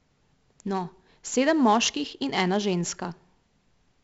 No, sedem moških in ena ženska.